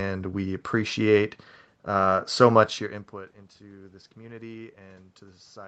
And we appreciate uh, so much your input into this community and to the society